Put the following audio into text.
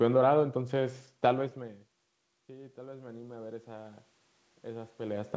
Dorado, entonces tal vez me, sí, tal vez me anime a ver esa, esas peleas también.